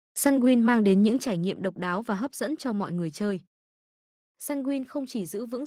Sunwin mang đến những trải nghiệm độc đáo và hấp dẫn cho mọi người chơi. Sunwin không chỉ giữ vững